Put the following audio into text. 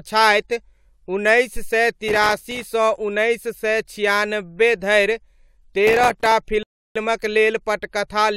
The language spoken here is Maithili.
पछाति उन्नैस सय तिरासीसँ उन्नैस सय छियानब्बे धरि तेरह टा फिल्मक लेल पटकथा